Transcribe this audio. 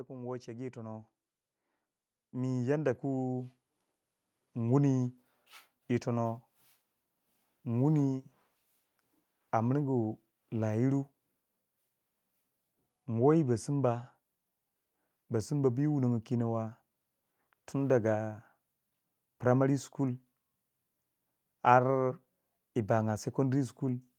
ku nwo chegu yitono mi yanda ku min wuni yi to no min wuni a miringu lah yiru nwoyi be simba bensimba bu yi wumongo kino wa tundaga primary school har yi banga secondary school